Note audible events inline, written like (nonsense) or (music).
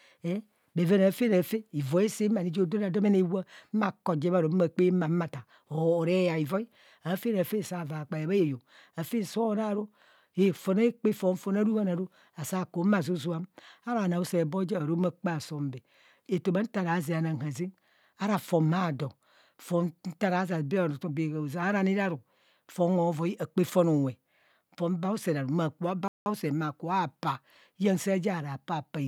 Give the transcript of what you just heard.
Bhoven afen afen, iva a saa ma ni jo ro ra adomene wap ma ko je ma kpa ma tan horep havai. afen afen saa vaa kpae bhaeyong afan soo ona ru fon aekpefon fan a ruhan aru asaa kum bha zuzuam ara khanoo auseree bho ja bharom bhakpa song bee etoma ntara zeng anang hazeng ara fon bha don, fon (nonsense) ozearani ra ru hovoi akpa fon unwe, fon bha usere aru maa ku bha paa hiyeng saa jara paa